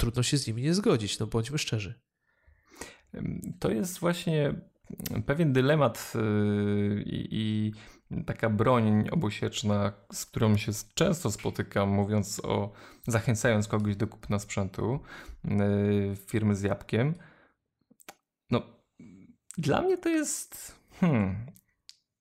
trudno się z nimi nie zgodzić, no bądźmy szczerzy. To jest właśnie pewien dylemat y, i, i taka broń obusieczna, z którą się często spotykam, mówiąc o, zachęcając kogoś do kupna sprzętu y, firmy z jabłkiem. No, dla mnie to jest Hmm.